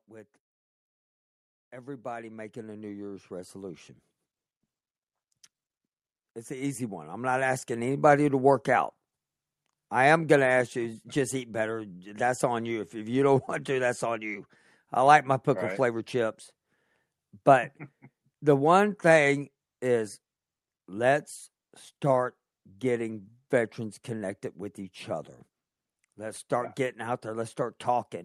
with everybody making a New Year's resolution. It's an easy one. I'm not asking anybody to work out. I am going to ask you just eat better. That's on you. If, if you don't want to, that's on you. I like my pickle right. flavored chips. But the one thing is let's start getting veterans connected with each other. Let's start yeah. getting out there. Let's start talking.